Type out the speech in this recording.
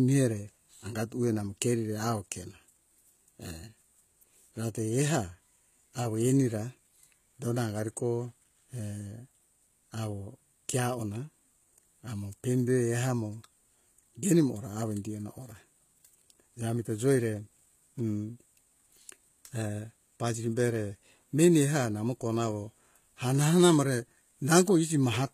mihere angat tuwe namo keri re awo kena err rate eha awo eni ra donda angari ko err awo kea ona amo pembe eha amo geni mora awo indi hora amita joi ere hm err paziri be re meni eha namoko nao hana hana amore nango isi mahata